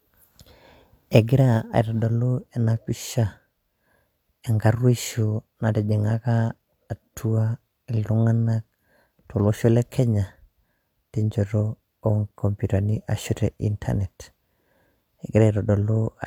Egira aitodolu ena pisha enkaruosho natijingaka atua iltunganak tolosho le Kenya tenchoto oo nkompitani aashu te internet egira aitodolu